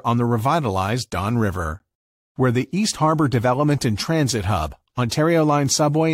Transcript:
on the revitalized Don River, where the East Harbor Development and Transit Hub, Ontario Line Subway,